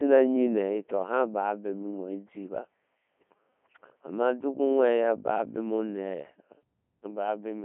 shina nyi ni ahɛɛi to aha baá a bemi ngo ejiji baa amma duk nŋwɛ eye abaa bemi unee. a baa a bema